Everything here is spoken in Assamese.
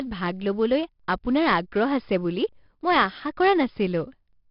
ভাগ ল'বলৈ আপোনাৰ আগ্ৰহ আছে বুলি মই আশা কৰা নাছিলোঁ।